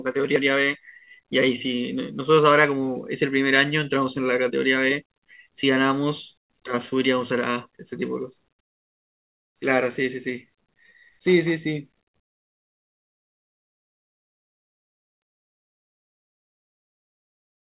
categoría categoría B, y ahí sí, no- nosotros ahora como es el primer año, entramos en la categoría B, si ganamos, ah, subiríamos a la A, ese tipo de cosas. Claro, sí, sí, sí. Sí, sí, sí.